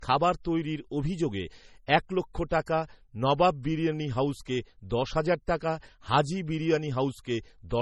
খাবার তৈরির অভিযোগে এক লক্ষ টাকা, নবাব বিরিয়ানি হাউজকে দশ হাজার টাকা, হাজী বিরিয়ানি হাউজকে দশ